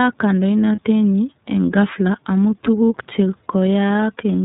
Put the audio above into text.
kandoinatet nyii eng ghafla amu tuguuk che koyaak eng